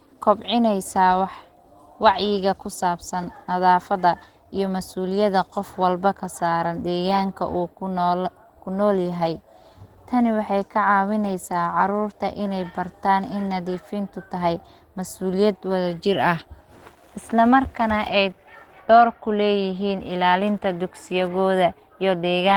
kobcineysaa wacyiga kusaabsan nadaafada iyo masuuliyada qof walba kasaaran deeganka uu kunoolyahay. Tani waxey kacaawineysaa caruurta in ay bartaan in nadiifintu tahay masuuliyad wadajir ah ila markana ay door kuleeyihiin ilaalinta dugsigooda iyo